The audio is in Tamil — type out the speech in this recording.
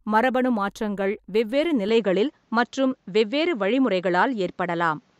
மரபணு மாற்றங்கள் வெவ்வேறு நிலைகளில் மற்றும் வெவ்வேறு வழிமுறைகளால் ஏற்படலாம்.